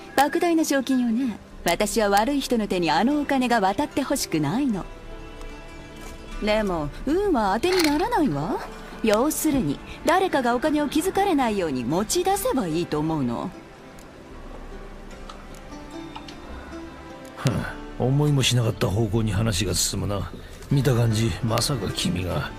莫大な賞金よね私は悪い人の手にあのお金が渡ってほしくないのでも運は当てにならないわ要するに誰かがお金を気づかれないように持ち出せばいいと思うの 思いもしなかった方向に話が進むな見た感じまさか君が